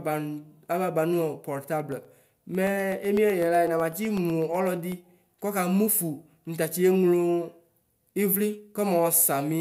abasanu pɔrtabll mɛ ɛmɩɛ ayeyɩɛ la ɛna matɛr nʋ sbdɩ bɔkɔ nʋ vfvb bkezlɔ ɩvlɩ kɛsms samʋ